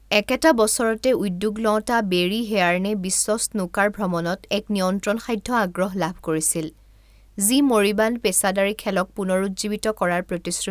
একেটা বছৰতে, উদ্যোগ লওঁতা বেৰী হেয়াৰ্নে বিশ্ব স্নুকাৰ ভ্ৰমণত এক নিয়ন্ত্ৰণসাধ্য আগ্ৰহ লাভ কৰিছিল, যি 'মৰিবাণ্ড' পেছাদাৰী খেলক পুনৰুজ্জীৱিত কৰাৰ প্ৰতিশ্ৰুতি